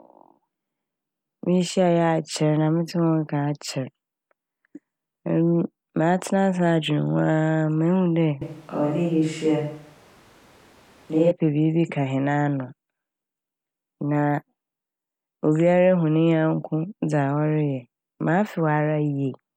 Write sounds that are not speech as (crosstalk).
yehyiae akyɛr na metsee wo nka akyɛr. (unintelligible) matsena ase adwen ho a mehu dɛ ɔwɔ dɛ yehyia na yɛpɛ biribi ka hɛn n'ano. Na obiara hu ne nyɛnko dza ɔreyɛ. Mafe wo ara yie